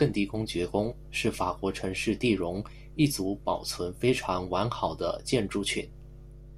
艮第公爵宫是法国城市第戎一组保存非常完好的建筑群。